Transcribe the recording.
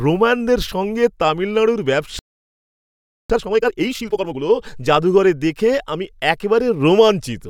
রোমানদের সঙ্গে তামিলনাড়ুর ব্যবসার সময়কার এই শিল্পকর্মগুলো জাদুঘরে দেখে আমি একেবারে রোমাঞ্চিত।